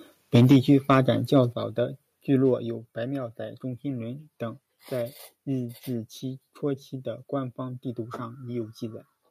本地区发展较早的聚落有白庙仔、中心仑等，在日治期初期的官方地图上已有记载。